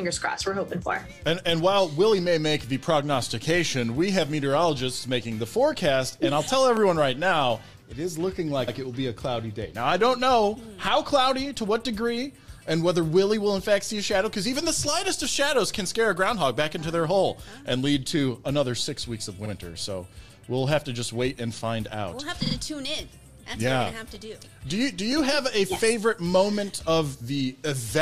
fingers crossed. We're hoping for. And and while Willie may make the prognostication, we have meteorologists making the forecast. And I'll tell everyone right now, it is looking like it will be a cloudy day. Now, I don't know how cloudy, to what degree, and whether Willie will in fact see a shadow, because even the slightest of shadows can scare a groundhog back into their hole and lead to another six weeks of winter. So we'll have to just wait and find out. We'll have to tune in. That's yeah. what we're gonna have to do. Do you do you have a yes. favorite moment of the events